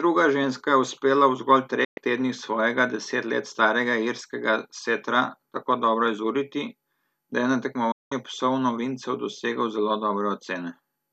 druga ženska je uspela v zgolj treh tednih svojega deset let starega irskega setra tako dobro izuriti, da je na tekmovanju psov novincev dosegel zelo dobre ocene.